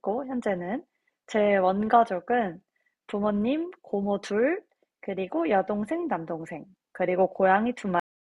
있고, 현재는 제 원가족은 부모님, 고모 둘, 그리고 여동생, 남동생, 그리고 고양이 두 마리,